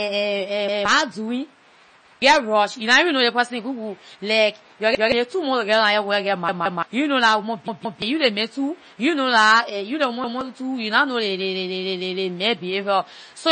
ehn ehn ehn bad doing. You jeh rush, you nah know the person good good. Like yor jeh make two months together nah yor go and get marry; you know dah woman behavior and you ley man too, you know dah you ley woman seh too too, you nah know ley ley ley- ley man behavior. So